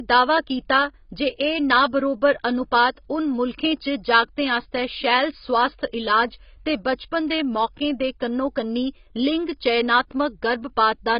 दाह्‌‌‌वा कीता जे एह्‌‌ नाबरोबर अनुपात उन मुल्खें च जागतें आस्तै शैल सोआस्थ इलाज ते बचपन दे मौकें दे कन्नो कन्नी लिंग चयनात्मक गर्भपात दा